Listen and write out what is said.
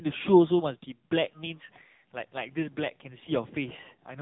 the shoe also must be black means like like this black can see your face I know